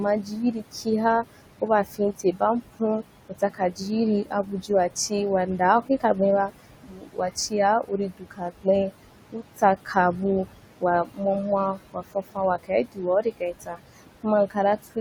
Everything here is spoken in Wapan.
umaji yirî kiha ko ba fintse ban pun, utsakaji ji yirî abujiva chi wandaa hwa kaghenba, wachia urîdu kagben utsaka bu mwanwa wafanfaa wakai di wau rî kaitsa, kuma